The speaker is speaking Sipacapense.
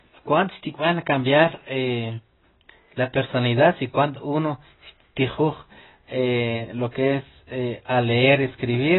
kwaant xtkb'an kambiar e la personalidad si kwaant uno xtijuuj lo ke es a leer y a escribir